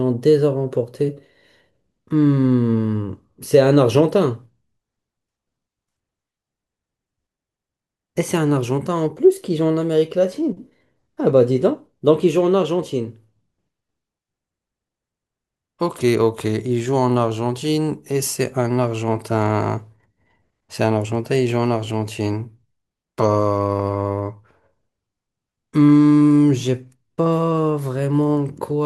ont déjà remporté Hmm, c'est un Argentin. Et c'est un Argentin en plus qui joue en Amérique latine. Ah bah dis donc. Donc il joue en Argentine. Ok, ok. Il joue en Argentine et c'est un Argentin. C'est un Argentin, il joue en Argentine. Pas. Hmm, j'ai pas vraiment quoi